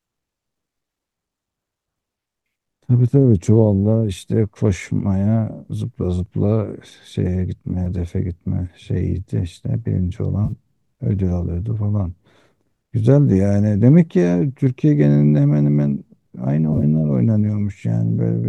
Tabii tabii çuvalla işte koşmaya, zıpla zıpla şeye gitme, hedefe gitme şeyiydi işte birinci olan ödül alıyordu falan. Güzeldi yani. Demek ki ya, Türkiye genelinde hemen hemen aynı oyunlar oynanıyormuş yani böyle